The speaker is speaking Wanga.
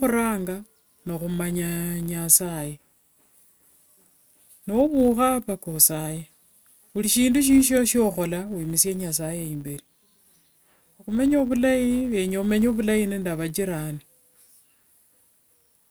shishyo shiohola mpaka wiimisie nyasaye imberi, ohumenya ovulayi hwenya omenye ovulayi navajirani,